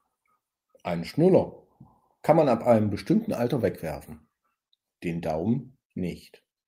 Einen Schnuller kann man ab einem bestimmten Alter wegwerfen, den Daumen nicht.